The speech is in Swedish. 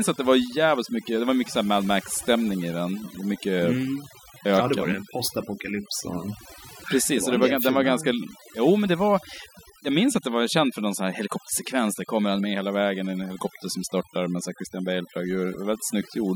att det var jävligt mycket, det var mycket så här Mad Max-stämning i den. Mycket mm. öken. Ja, det var det. Postapokalyps och... Precis, det var, och det var, den var ganska... Jo, men det var... Jag minns att det var känt för någon sån här helikoptersekvens. Där kommer han med hela vägen i en helikopter som störtar med så här Christian Bale flög ur. Väldigt snyggt gjord.